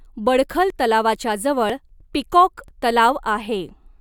बडखल तलावाच्या जवळ पिकॉक तलाव आहे.